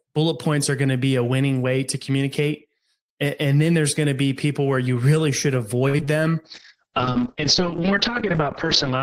bullet points are going to be a winning way to communicate, and, and then there's going to be people where you really should avoid them. Mm. Um, and so when we're talking about personality,